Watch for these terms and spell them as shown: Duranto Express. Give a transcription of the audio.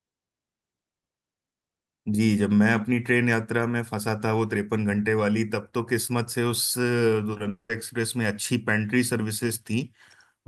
जी जब मैं अपनी ट्रेन यात्रा में फंसा था वो तिरपन घंटे वाली तब तो किस्मत से उस अ, दुरंतो एक्सप्रेस में अच्छी पेंट्री सर्विसेज थी